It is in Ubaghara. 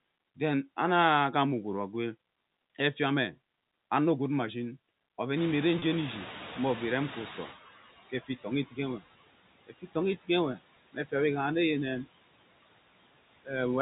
then ani agham ugwuru agwee efia me ano gwood nwa shin oven imieren jeni ishi mme irem ku uso ke efia itoho etig uweefia itoho etigwe mme efia we ighaha nyene em nwet